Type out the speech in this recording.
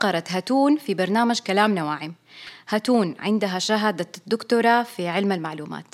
هاتون في برنامج كلام نواعم هاتون عندها شهادة الدكتوراه في علم المعلومات